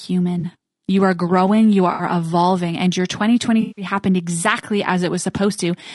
human. You are growing, you are evolving, and your 2023 happened exactly as it was supposed to